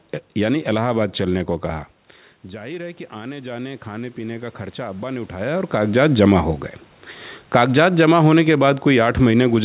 यानी इलाहाबाद चलने को कहा जाहिर है कि आने जाने खाने पीने का खर्चा अब्बा ने उठाया और कागजात जमा हो गए कागजात जमा होने के बाद कोई आठ महीने गुजर